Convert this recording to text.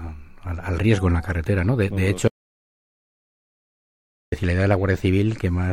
al, riesgo en la carretera, ¿no? De, hecho, especialidad de la Guardia Civil que más